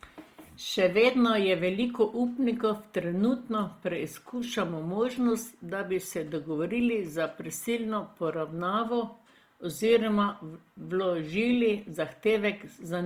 Še vedno je veliko upnikov, trenutno preizkušamo možnost, da bi se dogovorili za prisilno poravnavo oziroma vložili zahtevek